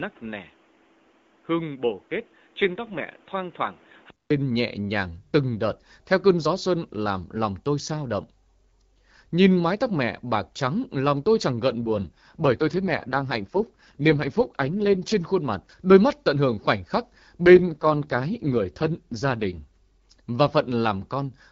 nắc nẻ. hưng bổ kết trên tóc mẹ thoang thoảng hát lên nhẹ nhàng từng đợt theo cơn gió xuân làm lòng tôi sao động. Nhìn mái tóc mẹ bạc trắng, lòng tôi chẳng gận buồn, bởi tôi thấy mẹ đang hạnh phúc, niềm hạnh phúc ánh lên trên khuôn mặt, đôi mắt tận hưởng khoảnh khắc bên con cái, người thân, gia đình. Và phận làm con,